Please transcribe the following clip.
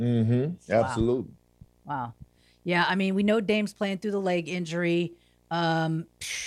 Mm-hmm. Absolutely. wow. Yeah, I mean, we know Dame's playing through the leg injury um,